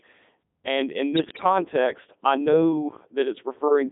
And in this context, I know that it's referring